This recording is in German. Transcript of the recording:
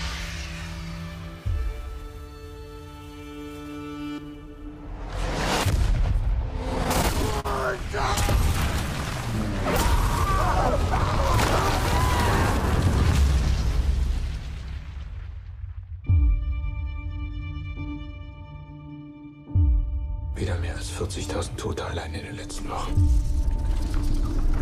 Wieder mehr als 40.000 Tote allein in den letzten Wochen.